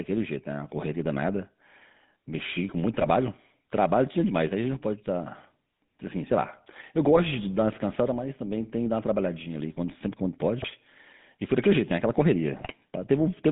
daquele jeito, né? Uma correria danada. Mexi com muito trabalho. Trabalho tinha demais, aí a gente não pode estar. assim, sei lá. Eu gosto de dar uma descansada, mas também tem que dar uma trabalhadinha ali, quando, sempre quando pode. E foi daquele jeito, né? Aquela correria. Pá, Teve um, teve